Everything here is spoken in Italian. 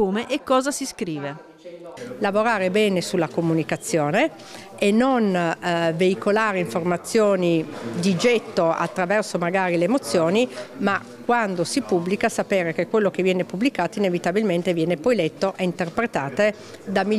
come e cosa si scrive. Lavorare bene sulla comunicazione e non eh, veicolare informazioni di getto attraverso magari le emozioni, ma quando si pubblica sapere che quello che viene pubblicato inevitabilmente viene poi letto e interpretato da